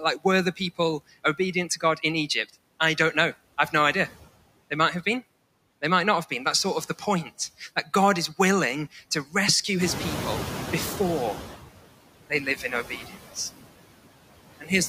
like, were the people obedient to God in Egypt? I don't know. I've no idea. They might have been. They might not have been. That's sort of the point that God is willing to rescue his people before they live in obedience. And here's